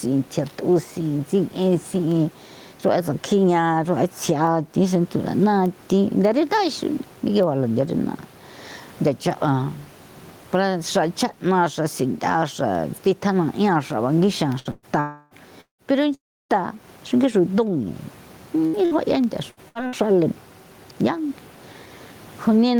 tsie'e tsi'i rua tsia thi senthulana thi ndarethaxi neguala thaxina ndacha'ia para xrachana xrasintha xro thitamaya xra bangixa xra pero nchitha sangi xronton nirujuaya nda para xale yan junena